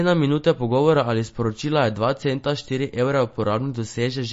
Cena minute pogovora ali sporočila je dva centa, štiri evre uporabnik doseže že